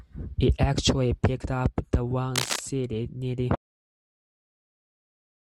It actually picked up the one seat it needed